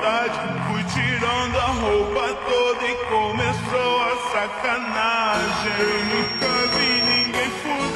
vontade. Fui tirando a roupa toda e começou a sacanagem. Eu nunca vi